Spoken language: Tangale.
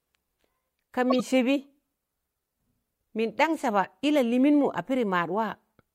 ka mịn sẹbị, mịn ɗaṇg saba ị lalịịnmụ a pịdị maadwaa